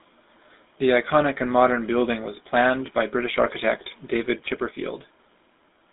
The iconic and modern building was planned by British architect David Chipperfield.